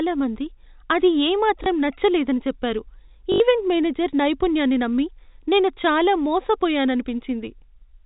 మంది అది ఏమాత్రం నచ్చలేదని చెప్పారు, ఈవెంట్ మేనేజర్ నైపుణ్యాన్ని నమ్మి నేను చాలా మోసపోయాననిపించింది.